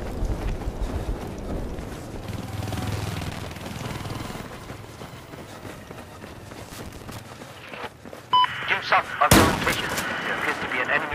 Keep south of your location. There appears to be an enemy